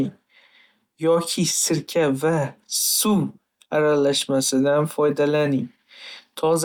yoki sirka va suv aralashmasidan foydalaning. Toza